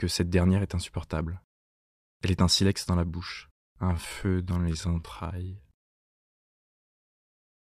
que cette dernière est insupportable. Elle est un silex dans la bouche, un feu dans les entrailles.